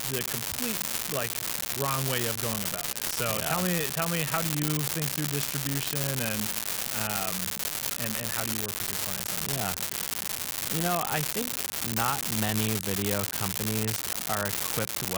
the complete like wrong way of going about it. So yeah. tell me, tell me, how do you think through distribution and um, and and how do you work with your clients on that? Yeah, you know, I think not many video companies are equipped